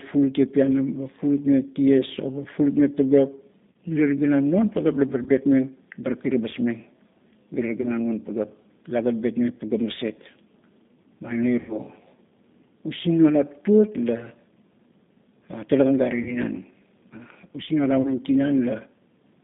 fulutieng pianam, ba fulutmeng ties, o ba fulutmeng pagap mirier ganam non pagap labar betmeng, bar kiribasmeng mirier ganam non pagap, lagat betmeng pagap maset. Muana iro usingnualap tituot la, talegan gare tinan. Usingnualap tinan la,